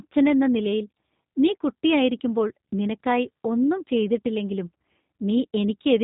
അച്ഛൻ എന്ന നിലയിൽ, നീ കുട്ടിയായിരിക്കുമ്പോൾ നിനക്കായി ഒന്നും ചെയ്തിട്ടില്ലെങ്കിലും നീ എനിക്കെതിരെ